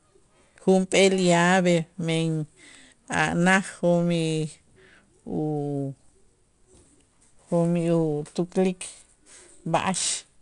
junp'eel llave men, a' naj jo'mij u jo'mij utuklik b'a'ax